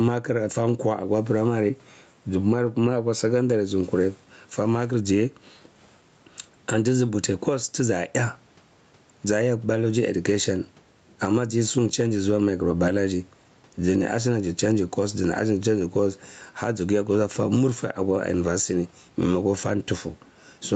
maklir fa kwa akwa primay zimwar kuma akwa secondreh zikurai fa makhir ziyer antizi puti course tiza ya zaya biology education amma zisi chayi zuwa micro-biology zini asina zi chanyi course harji kirya kusan fa murfeh akwa universini maimakon fa tufu so